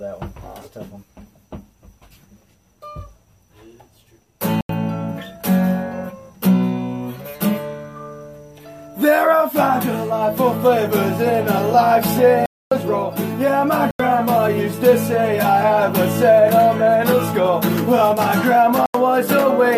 that one. That's a tough one. There are five life for flavors in a lifesaver's roll. Yeah, my grandma used to say I have a sentimental score. Well, my grandma was a